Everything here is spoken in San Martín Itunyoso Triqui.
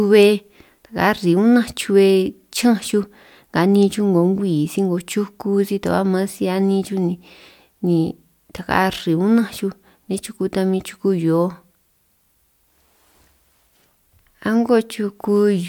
chubbe ta arri unanj chubbe chiñanj chuj nga niin chuj 'ngo ngwii si 'ngo chuku si ta ba maan si niin chuj ni, ni ta karri unanj chuj nej chuku ta min chuku hio, a'ngo chuku